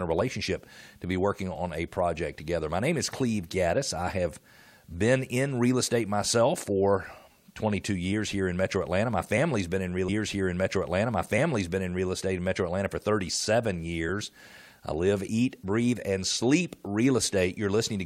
a relationship to be working on a project together. My name is Cleve Gaddis. I have been in real estate myself for 22 years here in Metro Atlanta. My family's been in real estate in Metro Atlanta for 37 years. I live, eat, breathe, and sleep real estate. You're listening to